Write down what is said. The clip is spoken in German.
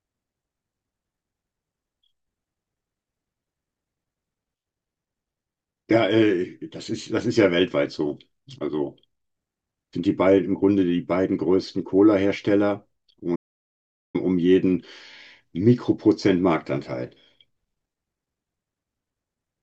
Ja, äh, das ist, das ist ja weltweit so. Also sind die beiden im Grunde die beiden größten Cola-Hersteller und um jeden Mikroprozent Marktanteil